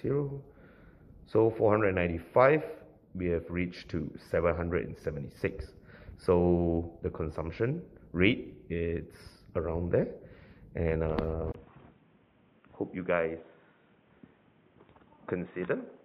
hero so 495 we have reached to 776 so the consumption rate it's around there and uh, hope you guys consider